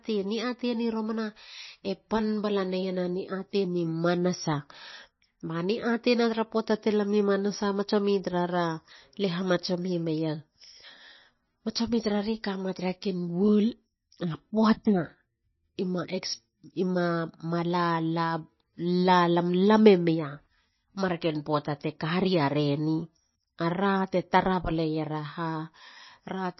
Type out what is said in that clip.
ni romana pan bala neiena ni atei ni manasa. A ra